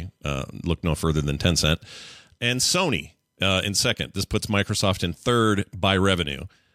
uh, look no further than tencent and sony uh, in second this puts microsoft in third by revenue